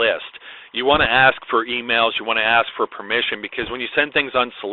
list. You want to ask for emails, you want to ask for permission because when you send things